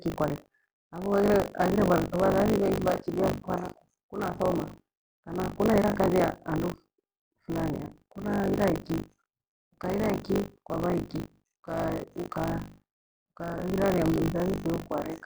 iki kwaleka haghire, vathathi vengi vachivia vana kunathoma kana kunahira kathu handu frani kana kunahira, iki ukahira iki kwava iki ukairania mthathi kuya kwaleka